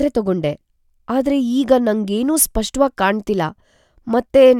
ತಗೊಂಡೆ, ಆದ್ರೆ ಈಗ ನಂಗೇನೂ ಸ್ಪಷ್ಟವಾಗ್‌ ಕಾಣ್ತಿಲ್ಲ ಮತ್ತೆ